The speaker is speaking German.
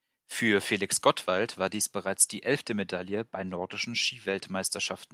Für Felix Gottwald war dies bereits die elfte Medaille bei Nordischen Skiweltmeisterschaften.